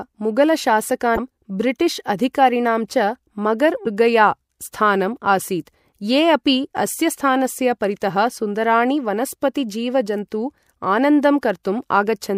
मुगलशासकानां, British अधिकारिणां च मगर मृगया स्थानम् आसीत् ये अपि अस्य स्थानस्य परितः सुन्दराणि वनस्पति जीव जन्तु आनन्दं कर्तुं आगच्छन्ति